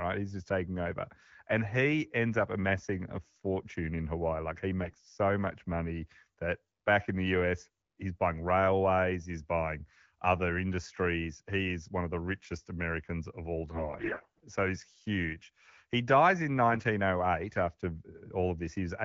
right? He's just taking over. And he ends up amassing a fortune in Hawaii. Like he makes so much money that back in the US, he's buying railways, he's buying other industries. He is one of the richest Americans of all time. Yeah. So he's huge. He dies in 1908 after all of this. He was